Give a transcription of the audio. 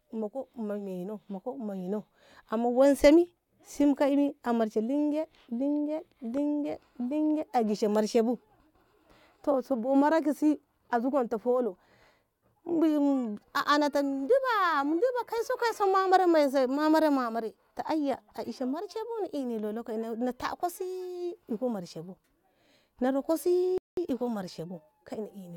mokak meno mokok meno amma wonse me sim ke me. e lingeiɗ-lingeiɗ-lingeiɗ-lingeiɗ a gishe marshe bu toh su bo mara ki si a zugonto holo a ana ta diba- diba kaiso- kaiso mamare wonse mamare mamare ta aiya a ishe marshe bu ina lolo na taa ko si iko marshe bu na roka si iko marshe bu kai na ini